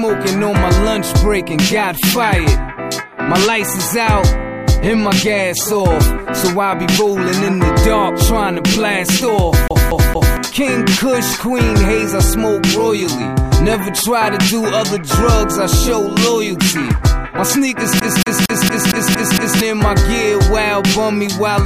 smoking on my lunch break and got fired. My license out and my gas off, so I be rolling in the dark trying to blast off. King Kush, Queen Haze, I smoke royally. Never try to do other drugs, I show loyalty. My sneakers in my gear, wild bummy, while